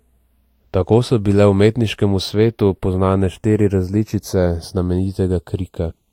Tako so bile umetniškemu svetu poznane štiri različice znamenitega Krika.